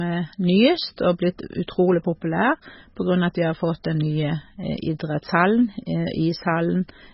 er nyest, og blitt utrolig populær, på grunn av at vi har fått den nye idrettshallen, ishallen,